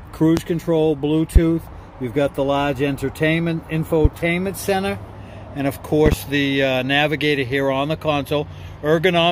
Cruise control, Bluetooth. You've got the large entertainment infotainment center, and of course the uh, navigator here on the console, ergonomically